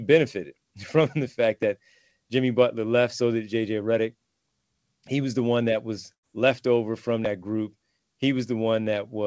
benefited from the fact that jimmy butler left so did jj redick he was the one that was left over from that group he was the one that